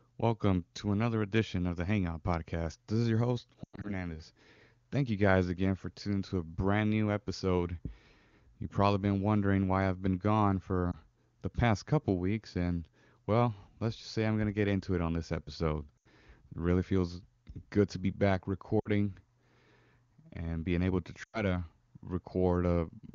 Welcome to another edition of the Hangout Podcast. This is your host, Juan Hernandez. Thank you guys again for tuning to a brand new episode. You've probably been wondering why I've been gone for the past couple weeks, and well, let's just say I'm going to get into it on this episode. It really feels good to be back recording and being able to try to record a,